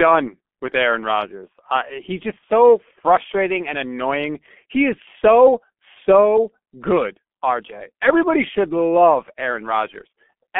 done with Aaron Rodgers. Uh, he's just so frustrating and annoying. He is so so good, RJ. Everybody should love Aaron Rodgers,